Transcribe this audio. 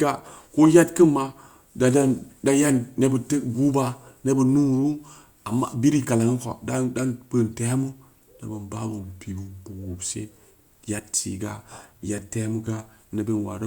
ko nyed kinma ddaran nyad nebbid teu geu guba, neɓɓid nuuru, amma bireu kalengnu ko dan kpeun temu da bann baa bin pibin bin wusbse, yaad si’ ga, yaad ternga, na ben waa da